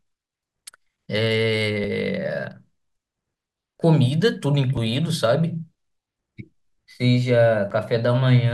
é, comida, tudo incluído, sabe? seja café da